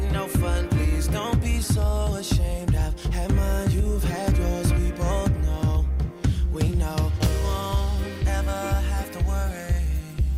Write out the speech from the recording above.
no fun? Please don't be so.